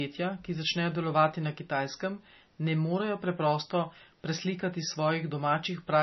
podjetja, ki začnejo delovati na Kitajskem, ne morejo preprosto preslikati svojih domačih